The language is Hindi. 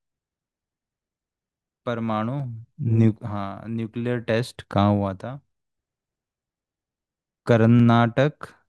परमाणु न्यू हम्म हाँ न्यूक्लियर टेस्ट कहाँ हुआ था कर्नाटक